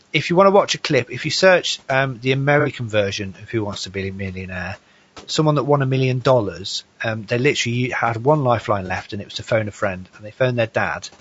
if you want to watch a clip, if you search the American version of Who Wants to Be a Millionaire someone that won a million dollars, um, they literally had one lifeline left, and it was to phone a friend. And they phoned their dad,